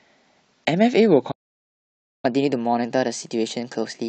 M F A will continue to monitor the situation closely